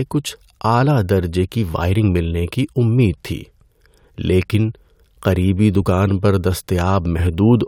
کچھ اعلی درجے کی وائرنگ ملنے کی امید تھی، لیکن قریبی دکان پر دستیاب محدود